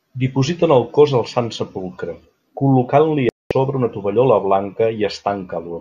Dipositen el cos al Sant Sepulcre, col·locant-li sobre una tovallola blanca i es tanca